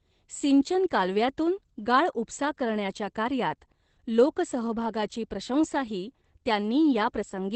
सिंचन कालव्यातून गाळउपसा करण्याच्या कार्यात लोकसहभागाची प्रशंसाही त्यांनी याप्रसंगी